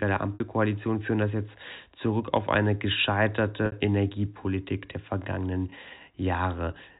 der Ampelkoalition führen das jetzt zurück auf eine gescheiterte Energiepolitik der vergangenen Jahre.